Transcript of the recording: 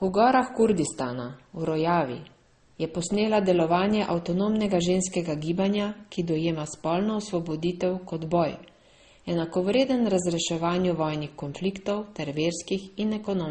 V gorah Kurdistana, v Rojavi, je posnela delovanje avtonomnega ženskega gibanja, ki dojema spolno osvoboditev kot boj, enakovreden razreševanju vojnih konfliktov ter verskih in